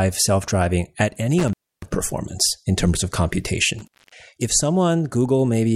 self driving at any performance in terms of computation. If someone, Google maybe